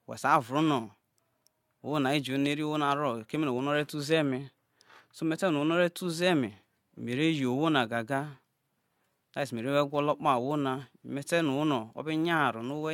we sa vro no jo ene owho, na ro kene na ohwo no ore ta uzoeme so me te rue owo no ore ta uzeme, me re yo owo ne gega that is me re wo egwolo kpa he owo na gaga. Owo na, me te rue owo ne no abe nya